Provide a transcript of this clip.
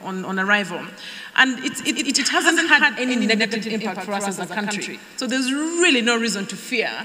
on, on arrival. And it, it, it hasn't had any negative impact for us as a country. So there's really no reason to fear